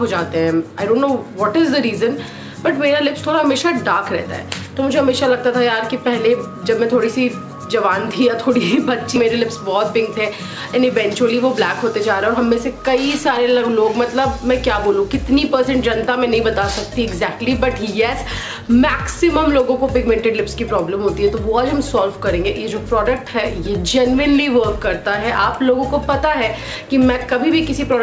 हो जाते हैं I don't know what is the reason but मेरा लिप्स थोड़ा हमेशा डार्क रहता है तो मुझे हमेशा लगता था यार कि पहले जब मैं थोड़ी सी जवान थी या थोड़ी बच्ची मेरे लिप्स बहुत पिंक थे एंड इवेंचुअली वो ब्लैक होते जा रहे हैं और हम में से कई सारे लोग मतलब मैं क्या बोलूँ कितनी परसेंट जनता मैं नहीं बता सकती एग्जैक्टली बट येस मैक्सिमम लोगों को पिगमेंटेड लिप्स की प्रॉब्लम होती है तो वो आज हम सॉल्व करेंगे ये जो प्रोडक्ट है ये जेनविनली वर्क करता है आप लोगों को पता है कि मैं कभी भी किसी